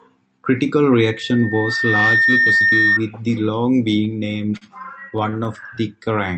Critical reaction was largely positive with the song being named one of Kerrang!